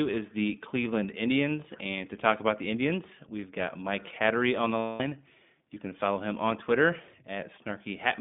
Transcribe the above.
is the Cleveland Indians. And to talk about the Indians, we've got Mike Hattery on the line. You can follow him on Twitter at Snarky